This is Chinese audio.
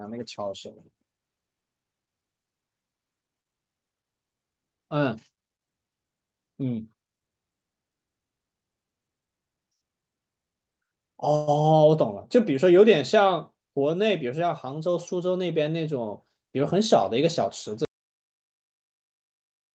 样？那个桥是？嗯嗯，哦，我懂了。就比如说有点像国内，比如说像杭州、苏州那边那种，比如很小的一个小池子，